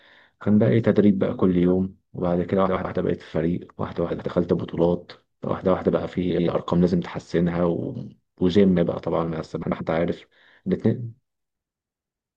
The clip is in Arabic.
كان بقى إيه تدريب بقى كل يوم وبعد كده واحدة واحدة بقيت في فريق واحدة واحدة دخلت بطولات واحدة واحدة بقى في أرقام لازم تحسنها و... وجيم بقى طبعا مع السباحة أنت عارف الاتنين